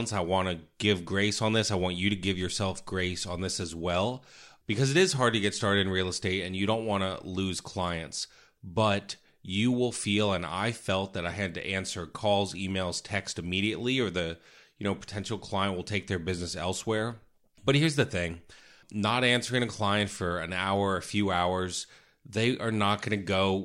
I want to give grace on this. I want you to give yourself grace on this as well, because it is hard to get started in real estate and you don't want to lose clients. But you will feel, and I felt that I had to answer calls, emails, text immediately, or the you know potential client will take their business elsewhere. But here's the thing not answering a client for an hour, a few hours, they are not going to go